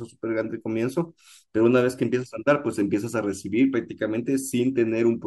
es súper grande al comienzo, pero una vez que empiezas a andar, pues empiezas a recibir prácticamente sin tener un